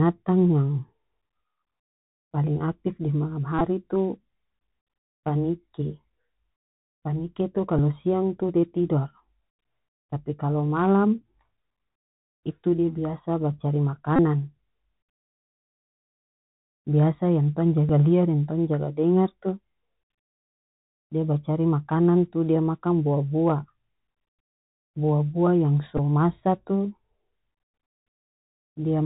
binatang yang paleng aktif di malam hari tu paniki paniki tu kalo siang tu dia tidor tapi kalo malam itu dia biasa bacari makanan biasa yang tong jaga lia deng tong jaga dengar tu dia bacari makanan tu dia makang buah buah buah buah yang so masa tu dia